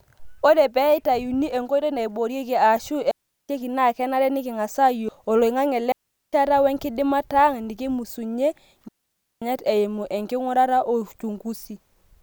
Ore pee eitayuni nkoitoi naiboorieki aashu epashiekinaa kenare nikingas aayiolou oloingange rishata wenkidimata ang nikimusunyie nkibelekenyat eimu enkingurata o uchungusi .